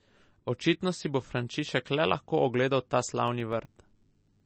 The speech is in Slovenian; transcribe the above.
Očitno si bo Frančišek le lahko ogledal ta slavni vrt.